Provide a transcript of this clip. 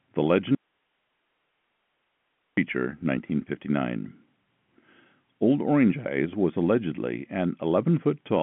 The Legend Creature, 1959. Old Orange Eyes was allegedly an 11 foot